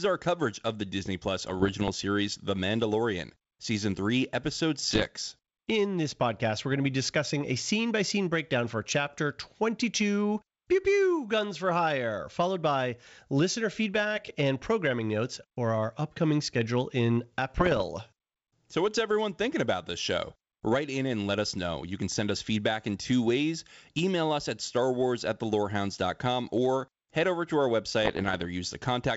is our coverage of the Disney Plus original series, The Mandalorian, Season 3, Episode 6. In this podcast, we're going to be discussing a scene by scene breakdown for Chapter 22 Pew Pew Guns for Hire, followed by listener feedback and programming notes for our upcoming schedule in April. So, what's everyone thinking about this show? Write in and let us know. You can send us feedback in two ways. Email us at starwars at or head over to our website and either use the contact